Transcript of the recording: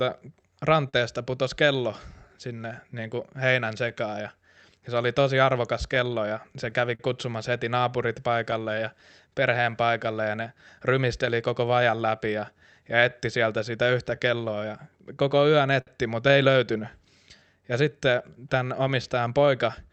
ranteesta putosi kello sinne niin kuin heinän sekaan ja ja se oli tosi arvokas kello ja se kävi kutsumassa heti naapurit paikalle ja perheen paikalle ja ne rymisteli koko vajan läpi ja, ja etti sieltä sitä yhtä kelloa ja koko yön etti, mutta ei löytynyt. Ja sitten tämän omistajan poika,